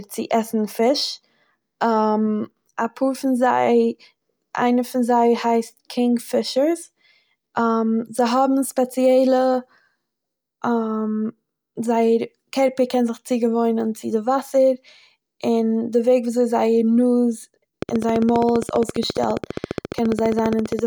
צו עסן פיש אפאהר פון זיי, איינער פון זיי הייסט קינג פיש'ס זיי האבן ספעציעלע זייער קערפער קען זיך צוגעוואוינען צו די וואסער, און די וועג ווי אזוי זייער נאז און זייער מויל איז אויסגעשטעלט קענען זיי זיין אונטער די